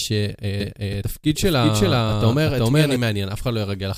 שהתפקיד של ה... אתה אומר, את מי אני מעניין, אף אחד לא ירגל